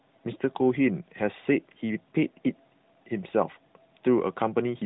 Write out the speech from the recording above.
Mister Cohen has said he paid it himself through a company he